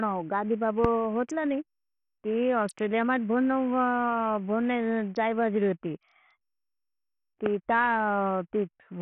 गाधी बाबो होतला नहीं ती अस्ट्रेडिया में भुनने जाई। भाज रही होती ती ता